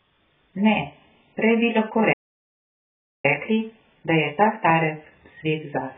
Ne, prej bi lahko rekli, da je ta starec svet zase.